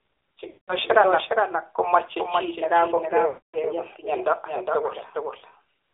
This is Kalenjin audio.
chikilishoshek alak komoche chi nekagongei kotinyei miondo agetugul